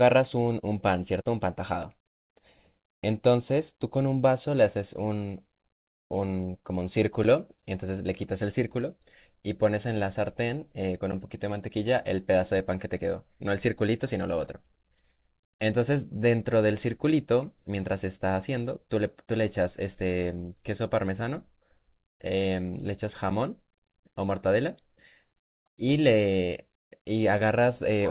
agarras un, un pan, ¿cierto? Un pan tajado. Entonces tú con un vaso le haces un, un, como un círculo, y entonces le quitas el círculo y pones en la sartén eh, con un poquito de mantequilla el pedazo de pan que te quedó. No el circulito, sino lo otro. Entonces, dentro del circulito, mientras se está haciendo, tú le, tú le echas este mm, queso parmesano, em, le echas jamón o mortadela y le y agarras eh,